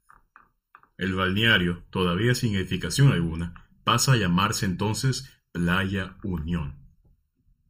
El balneario, todavía sin edificación alguna, pasa a llamarse entonces "Playa Unión".